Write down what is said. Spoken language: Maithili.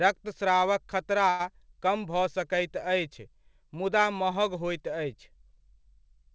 रक्तस्रावक खतरा कम भऽ सकैत अछि, मुदा महग होइत अछि।